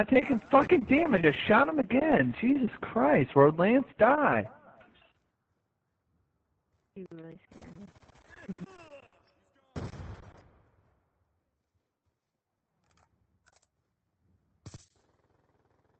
I fucking damage. I shot him again. Jesus Christ, Road Lance, die. You really scared me.